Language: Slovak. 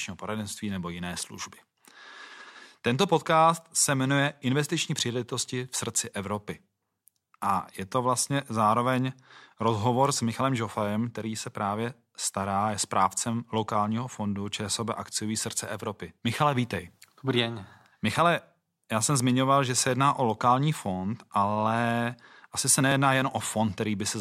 poradenství nebo jiné služby. Tento podcast se jmenuje Investiční příležitosti v srdci Evropy. A je to vlastně zároveň rozhovor s Michalem Žofajem, který se právě stará, je správcem lokálního fondu ČSOB akciový srdce Evropy. Michale, vítej. Dobrý den. Michale, já jsem zmiňoval, že se jedná o lokální fond, ale asi se nejedná jen o fond, který by se